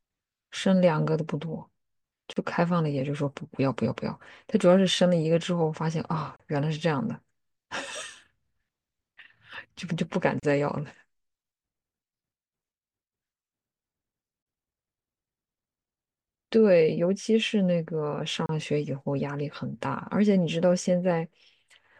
生两个的不多，就开放了，也就说不不要不要不要。他主要是生了一个之后，发现啊，原来是这样的，就不就不敢再要了。对，尤其是那个上学以后压力很大，而且你知道现在